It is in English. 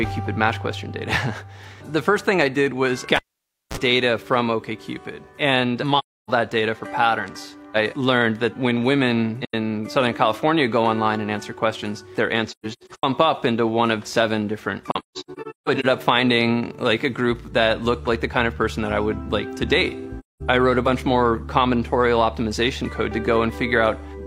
OkCupid match question data. the first thing I did was gather data from OkCupid and mine that data for patterns. I learned that when women in Southern California go online and answer questions, their answers clump up into one of seven different clumps. So I ended up finding like a group that looked like the kind of person that I would like to date. I wrote a bunch more combinatorial optimization code to go and figure out